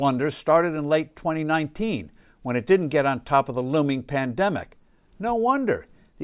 blunders started in late 2019 when it didn't get on top of the looming pandemic. No wonder the